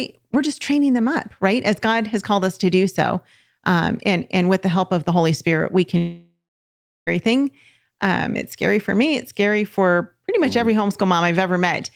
we're just training them up, right? As God has called us to do so. Um, and, and with the help of the Holy Spirit, we can scary thing. Um, it's scary for me. It's scary for pretty much every homeschool mom I've ever met.